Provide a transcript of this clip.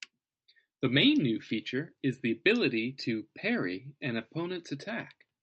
The main new feature is the ability to "parry" an opponents attack.